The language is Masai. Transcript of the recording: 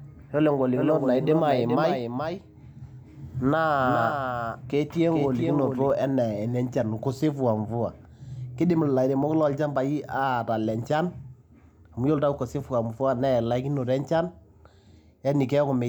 Ore ingolikinot naidim aimai, ketii engolikinoto anaa enenchan, ukosefu wa mvua keidim atala